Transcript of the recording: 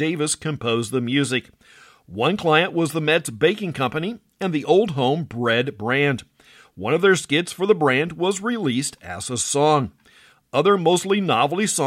Davis composed the music. One client was the Metz Baking Company and the Old Home Bread brand. One of their skits for the brand was released as a song. Other mostly novelty